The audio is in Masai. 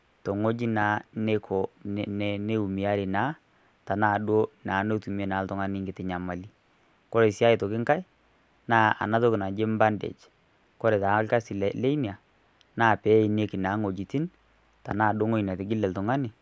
tewueji naa neimiau naa, tenaa duo netumie naa oltung'ani nkitii nyamali. Koree sii aitoki nkae naa eena toki naaji bandage koree taa irkasi leina naa keyie eenieki naa iwuejitin neimiate oltung'ani